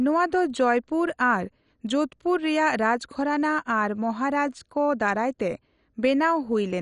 ᱱᱚᱣᱟ ᱫᱚ ᱡᱚᱭᱯᱩᱨ ᱟᱨ ᱡᱳᱫᱷᱯᱩᱨ ᱨᱮᱭᱟᱜ ᱨᱟᱡᱽᱜᱷᱚᱨᱟᱱᱟ ᱟᱨ ᱢᱟᱦᱟᱨᱟᱡᱽ ᱠᱚ ᱫᱟᱨᱟᱭ ᱛᱮ ᱵᱮᱱᱟᱣ ᱦᱩᱭ